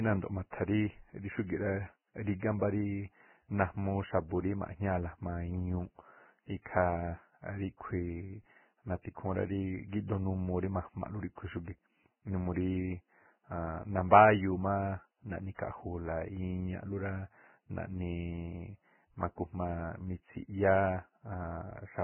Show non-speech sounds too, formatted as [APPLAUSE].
nando̱ ma̱tha̱ rí xúgi̱ꞌ rá, rígá mbá ri najmuu xa̱bu̱ maꞌjñáa̱la jma̱a iñuuꞌ, ikhaa ríꞌkhui̱ natha̱ ikhúún rí gíꞌdoo numuu rí ma̱jmaaꞌlú xúgi̱ꞌ numuu rí a̱a̱nꞌ nambáyuu má na̱ꞌni khaꞌju̱u̱la iñaꞌlú rá, naꞌni ma̱kujma mitsiꞌyáá [HESITATION]